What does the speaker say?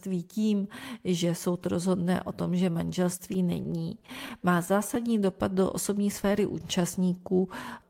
tím, že soud rozhodne o tom, že manželství není, má zásadní dopad do osobní sféry účastníků,